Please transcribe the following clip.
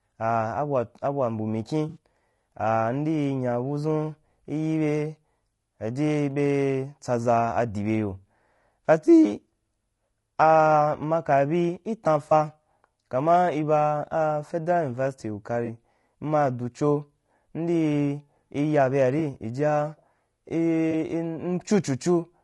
a abua abua mbu mikyin am mdii nya budʒun i yibe aji beeh tsaʒa adibe yo, kati m ka bi i tanfa kama ibaafedra unuvasti wukari, mme hya dubo m di ya beari ijiai i m m chu chu chu